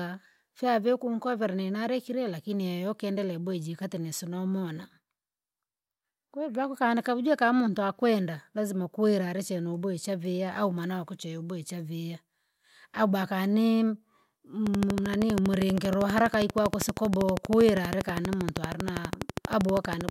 fijaave okunkovera nini lakini kati yeye okendele ya boya jii kati nini sinomwona. Ujue kanimuntu akwenda lazima kuwira ari chene wobaya chaviha awu mwanawaku chene obeya chaviha awu bakani nanii muringiriro wahara kayi kwaku sikwaboha kukuwira ari kani muntu ari na aboha kuwira ari